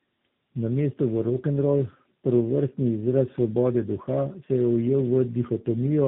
Namesto v rokenrol, prvovrstni izraz svobode duha, se je ujel v dihotomijo